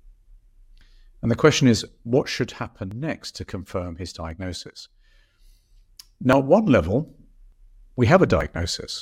And the question is, what should happen next to confirm his diagnosis? Now, at one level, we have a diagnosis.